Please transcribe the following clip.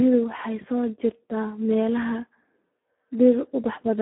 Shinnidu waxay soo jiidataa meelaha leh dhir ubax badan.